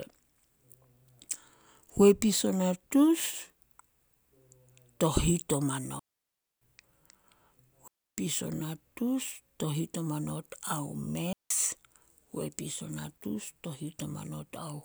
huepis o natus tohit o manot. Huepis o natus tohit o manot ao mes, huepis o natus tohit o manot ao